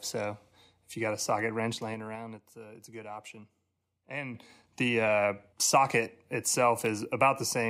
So if you got a socket wrench laying around, it's a, it's a good option. And the uh, socket itself is about the same